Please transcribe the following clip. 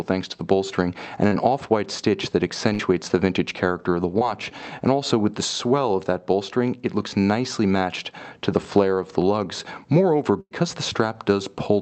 thanks to the bolstering, and an off-white stitch that accentuates the vintage character of the watch, and also with the swell of that bolstering, it looks nicely matched to the flare of the lugs. Moreover, because the strap does pull